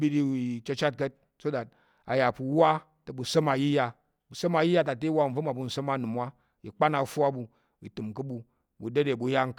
libit pa̱ chatchat ka̱t so that a yà pa̱ wa te ɓu te mi sa̱m ayiya ɓu sa̱m ayiya ta te wa nva̱ mmaɓu ka̱ nsa̱m aləmwa i kpan afu á ɓu ka̱ ɓu ɓu dade ko ɓu ya